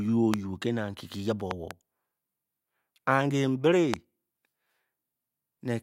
o you kenah.